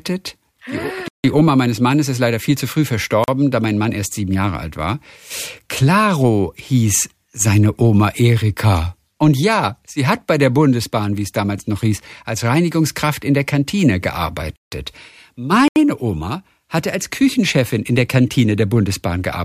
Die Oma meines Mannes ist leider viel zu früh verstorben, da mein Mann erst sieben Jahre alt war. Claro hieß seine Oma Erika. Und ja, sie hat bei der Bundesbahn, wie es damals noch hieß, als Reinigungskraft in der Kantine gearbeitet. Meine Oma hatte als Küchenchefin in der Kantine der Bundesbahn